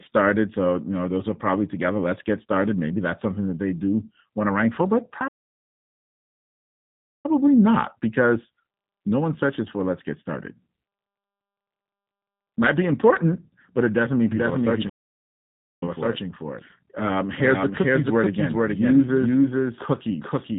started. So, you know, those are probably together. Let's get started. Maybe that's something that they do want to rank for, but probably not because no one searches for let's get started. Might be important, but it doesn't mean people are searching for it. Um, here's the cookies word again uses cookies.